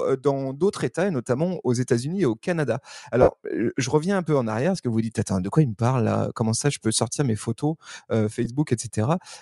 dans d'autres États, et notamment aux États-Unis et au Canada. Alors, je reviens un peu en arrière parce que vous dites, attends, de quoi il me parle là Comment ça, je peux sortir mes photos Facebook, etc.